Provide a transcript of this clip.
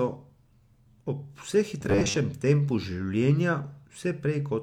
ob vse hitrejšem tempu življenja vse prej kot